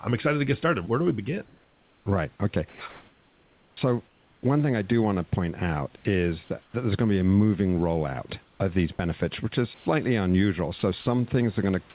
I'm excited to get started. Where do we begin? Right. Okay. So one thing I do want to point out is that there's going to be a moving rollout of these benefits, which is slightly unusual. So some things are going to